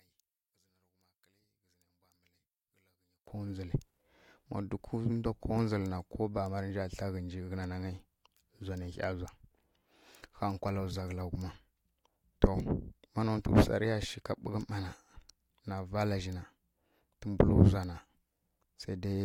ghǝzǝ narǝ ghuma kǝ́lǝ́ ghǝzǝ nai mbwa mǝlǝ kǝla ghǝnyi kondzǝlǝ. Má dukǝ ndwa kondzǝlǝ na ko bama rǝ nja thla ghǝnji ghǝnanangai ndzwa nai ghǝnja ndzwa ƙha nkwala ndzwa kǝla ghuma. Má nontǝ swarǝ ya shi ká ɓughǝ mma na na vala zhi na tǝmbula ndzwa sai dai